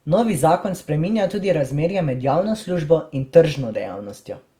Novi zakon spreminja tudi razmerje med javno službo in tržno dejavnostjo.